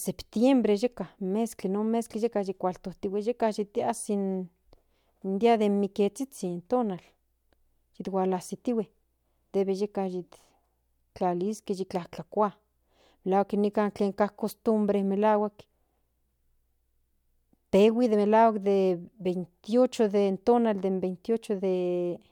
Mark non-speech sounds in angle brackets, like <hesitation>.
septiembre yeka non mezkli yeka yikualtijtihue yela yi azi in dia den mikiezhizhin tonal yithualazitihue debe yeka yik tlaliske yi kua melahuak nikan len ka cost <hesitation> bre melahuak tehui de melahuak de veintiocho den tonal den veintiocho de